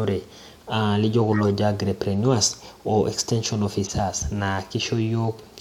aa lijo kuno agriprenueres oextension officers kisho yiok,